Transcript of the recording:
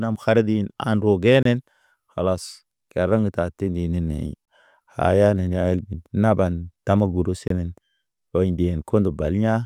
hardin an rogenen. Kalas kareŋ ta tandey ne neɲ. Haya nane elbin naban, tama guru sinen oy ndeen kondo bal ya̰